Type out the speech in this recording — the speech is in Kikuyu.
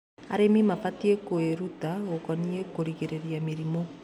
Arĩmĩ mabatĩe kwĩrũta gũkonĩe kũgĩrĩrĩrĩa mĩrĩmũ